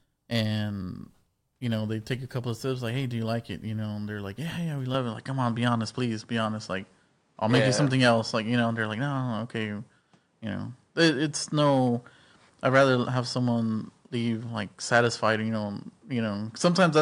And, you know, they take a couple of sips, like, hey, do you like it? You know, and they're like, yeah, yeah, we love it. Like, come on, be honest, please, be honest. Like, I'll make yeah. you something else. Like, you know, and they're like, no, okay, you know, it, it's no, I'd rather have someone leave like satisfied you know you know sometimes